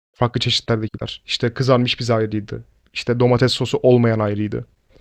Farklı çeşitlerdekiler. İşte kızarmış pizza ayrıydı. İşte domates sosu olmayan ayrıydı.